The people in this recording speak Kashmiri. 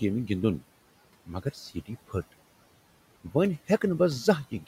گیمہِ گِنٛدٗن مگر سی ڈی پھٗٹ ۔ وۄنہِ ہیٚکہٕ نہٕ بہٕ زانٛہہ یہ